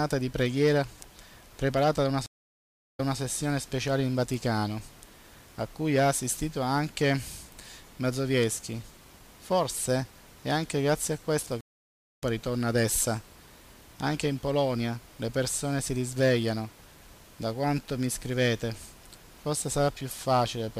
di preghiera preparata da una sessione speciale in Vaticano, a cui ha assistito anche Mazovieschi. Forse è anche grazie a questo ritorna ad essa. Anche in Polonia le persone si risvegliano, da quanto mi scrivete. Forse sarà più facile per